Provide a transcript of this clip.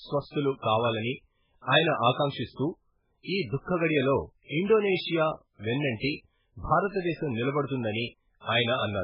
పునఃస్వస్థులు కావాలని ఆయన ఆకాంక్షిస్తూ, ఈ దుఃఖ ఘడియలో ఇండొనేషియా వెన్నంటి భారతదేశం నిలబడుతుందని ఆయన అన్నారు.